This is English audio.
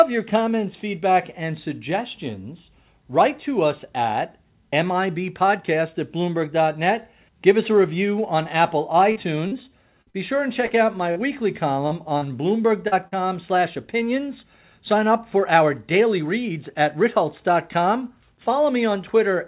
your comments, feedback, and suggestions. Write to us at MIBpodcast at Bloomberg.net. Give us a review on Apple iTunes. Be sure and check out my weekly column on Bloomberg.com slash opinions. Sign up for our daily reads at Ritholtz.com. Follow me on Twitter